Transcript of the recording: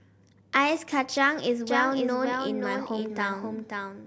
Ice Kachang is well known in my hometown